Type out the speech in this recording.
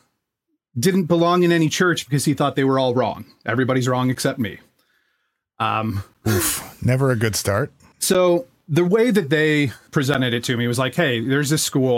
didn't belong in any church because he thought they were all wrong. Everybody's wrong except me. Um, Oof, never a good start. So the way that they presented it to me was like, hey, there's this school.